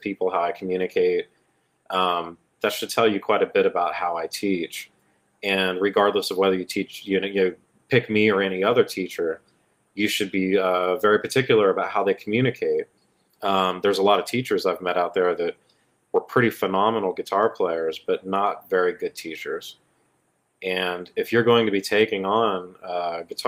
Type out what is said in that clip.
people, how I communicate. Um, that should tell you quite a bit about how I teach. And regardless of whether you teach, you know, you pick me or any other teacher, you should be uh, very particular about how they communicate um, there's a lot of teachers I've met out there that were pretty phenomenal guitar players, but not very good teachers. And if you're going to be taking on uh,